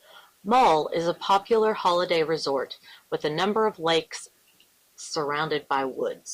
Mol is a popular holiday resort, with a number of lakes surrounded by woods.